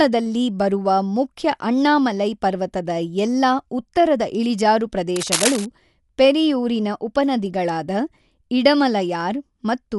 ಕೇರಳದಲ್ಲಿ ಬರುವ ಮುಖ್ಯ ಅಣ್ಣಾಮಲೈ ಪರ್ವತದ ಎಲ್ಲಾ ಉತ್ತರದ ಇಳಿಜಾರು ಪ್ರದೇಶಗಳು ಪೆರಿಯೂರಿನ ಉಪನದಿಗಳಾದ ಇಡಮಲಯಾರ್ ಮತ್ತು